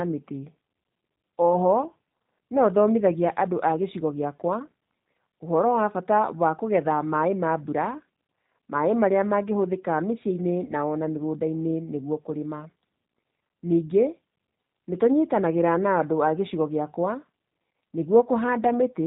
mĩtĩ. O ho no thomithagia andũ a gĩcigo gĩakwa ũhoro wa bata wa kũgetha maaĩ ma mbura, maaĩ marĩa mangĩhũthĩka mĩciĩ-inĩ na ona mĩgũnda-inĩ nĩgwo kũrĩma. Ningĩ nĩtũnyitanagĩra na andũ a gĩcigo gĩakwa nĩguo kũhanda mĩtĩ